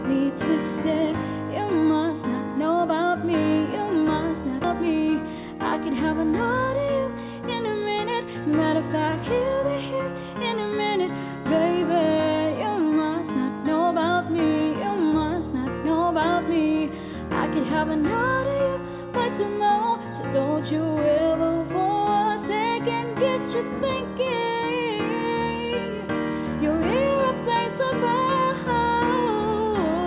me twisted You must not know about me You must not about me I could have another you in a minute Matter of fact, he'll be here in a minute, baby have another you by tomorrow So don't you ever for a second get you thinking You're irreplaceable